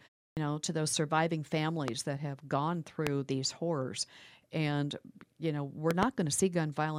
know to those surviving families that have gone through these horrors and you know we're not going to see gun violence